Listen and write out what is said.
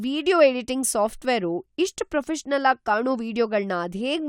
video editing software ಇಷ್ಟ್‌ professional ಆಗ್ ಕಾಣೋ ವೀಡಿಯೊಗಳ್ನ ಅದ್ಹೇಗ್‌